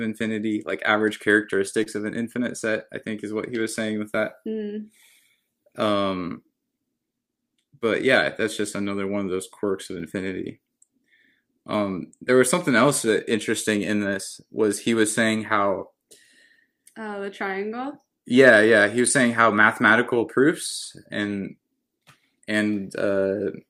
infinity, like average characteristics of an infinite set. I think is what he was saying with that. Mm. Um, but yeah, that's just another one of those quirks of infinity. Um, there was something else that interesting in this was he was saying how. Uh, the triangle. Yeah, yeah. He was saying how mathematical proofs and and uh,